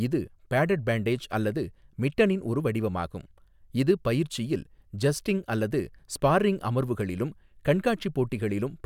இது padded bandage அல்லது மிட்டனின் ஒரு வடிவமாகும், இது பயிற்சியில் 'ஜஸ்டிங்' அல்லது ஸ்பார்ரிங் அமர்வுகளிலும், கண்காட்சி போட்டிகளிலும்